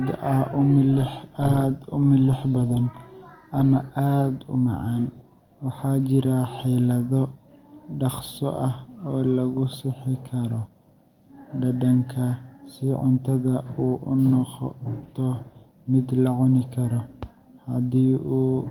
aad u milix badan ama aad u macaan, waxaa jira xeelado dhakhso ah oo lagu sixi karo dhadhanka si cuntadu u noqoto mid la cuni karo. Haddii uu